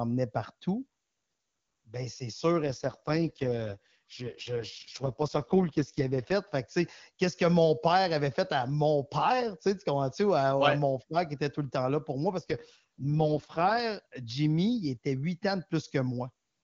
m'emmenait partout, ben c'est sûr et certain que je ne je, trouvais pas ça cool qu'est-ce qu'il avait fait. qu'est-ce que mon père avait fait à mon père, tu sais, à, mon frère qui était tout le temps là pour moi, parce que mon frère, Jimmy, il était huit ans de plus que moi.